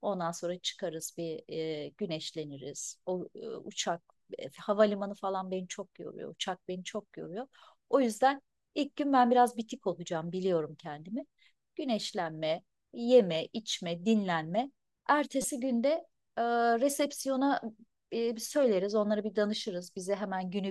Ondan sonra çıkarız, bir e, güneşleniriz. O e, uçak, e, havalimanı falan beni çok yoruyor. Uçak beni çok yoruyor. O yüzden ilk gün ben biraz bitik olacağım, biliyorum kendimi. Güneşlenme, yeme, içme, dinlenme. Ertesi günde e, resepsiyona e, söyleriz, onlara bir danışırız. Bize hemen